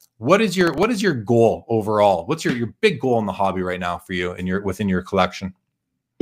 What is your what is your goal overall? What's your your big goal in the hobby right now for you and your within your collection?